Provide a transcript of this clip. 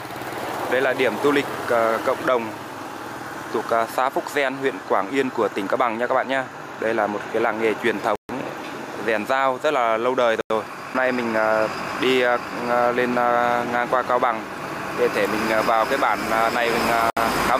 Đây là điểm du lịch uh, cộng đồng thuộc uh, xã Phúc Gen, huyện Quảng Yên của tỉnh Cao Bằng nha các bạn nhé Đây là một cái làng nghề truyền thống rèn dao rất là lâu đời rồi Hôm nay mình uh, đi lên ngang qua Cao Bằng để thể mình vào cái bản này mình khám